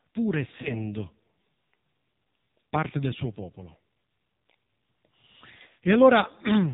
pur essendo parte del suo popolo. E allora,